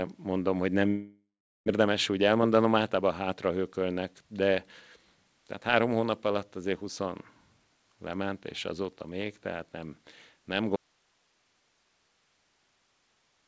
mondom, hogy nem, érdemes úgy elmondanom, általában hátra hökölnek, de tehát három hónap alatt azért 20 lement, és azóta még, tehát nem, nem